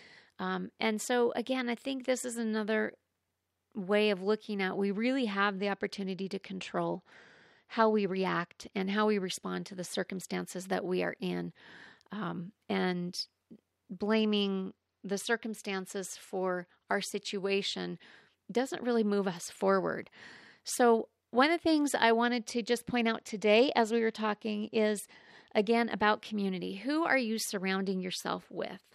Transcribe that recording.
Um, and so, again, I think this is another way of looking at, we really have the opportunity to control how we react and how we respond to the circumstances that we are in. Um, and blaming the circumstances for our situation doesn't really move us forward. So, one of the things I wanted to just point out today as we were talking is again about community. Who are you surrounding yourself with?